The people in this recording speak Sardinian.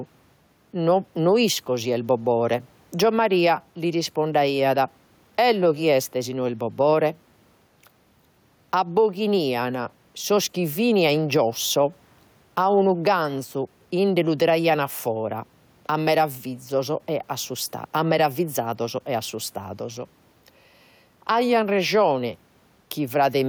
no ‘isco si est Bobore. Giommaria li rispondaiat, 'ello chi'est si no est Bobore. Abboghiaian sos chi fini a in giosso a unu ganzu in nde lu tiraian a fora ammeravizados e assustados, aian rejone chi frade